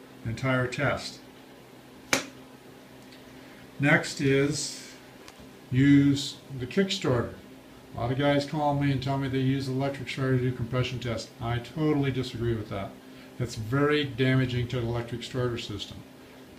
entire test. Next is use the Kickstarter. A lot of guys call me and tell me they use electric starter to do compression tests. I totally disagree with that. That's very damaging to the electric starter system.